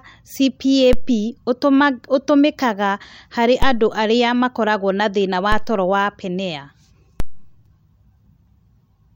CPAP ũtũmĩkaga harĩ andũ arĩa makoragwo na thĩna wa toro wa apnea.